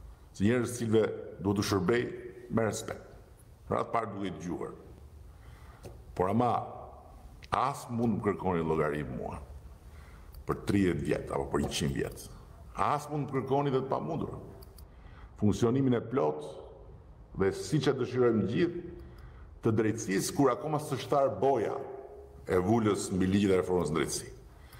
se njërës cilve duhet të shërbej me respekt. Në atë parë duhet të gjuhër. Por ama, asë mund të kërkoni logaritë mua, për 30 vjetë, apo për 100 vjetë. Asë mund të kërkoni dhe të pa mundur. Funksionimin e plotë, dhe si që të gjithë, të drejtsisë, kur akoma së shtarë boja, e vullës në bilinjë dhe reformës në drejtsi.